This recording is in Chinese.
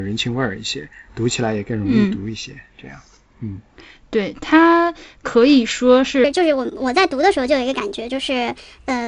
人情味儿一些，读起来也更容易读一些。这样，嗯，对，它可以说是，就是我我在读的时候就有一个感觉，就是，呃，